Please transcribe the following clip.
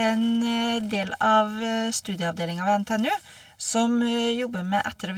en del av studieavdelinga ved NTNU som jobber med etter- og